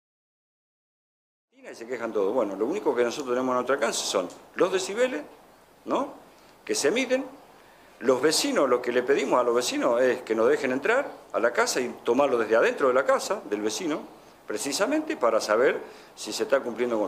de, la cantina y se quejan todos. Bueno, lo único que nosotros tenemos a nuestro alcance son los decibeles, ¿no? Que se miden, los vecinos, lo que le pedimos a los vecinos es que nos dejen entrar a la casa y tomarlo desde adentro de la casa, del vecino, precisamente para saber si se está cumpliendo con